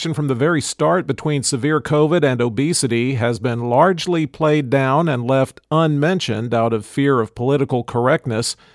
from the very start between severe COVID and obesity has been largely played down and left unmentioned out of fear of political correctness,